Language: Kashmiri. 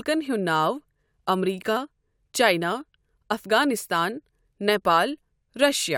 مُلکن ہُنٛد ناو America, China, Afghanistan, Nepal, Russia.